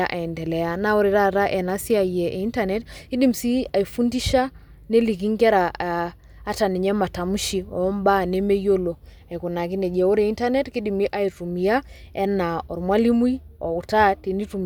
aendelea. Na ore taata enasiai e internet, kidim si ai fundisha neliki nkera ata ninye matamshi ombaa nemeyiolo aikunaki nejia. Ore internet kidimi aitumia enaa ormalimui outaa tenitumiai